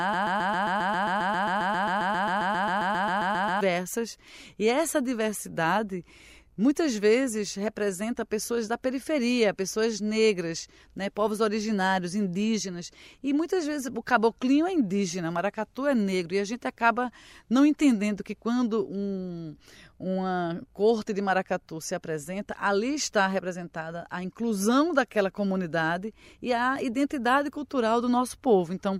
diversas, e essa diversidade muitas vezes representa pessoas da periferia, pessoas negras, né, povos originários, indígenas. E muitas vezes o caboclinho é indígena, o maracatu é negro. E a gente acaba não entendendo que quando um, uma corte de maracatu se apresenta, ali está representada a inclusão daquela comunidade e a identidade cultural do nosso povo. Então,